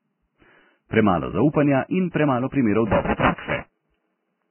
Premalo zaupanja in premalo primerov dobre prakse.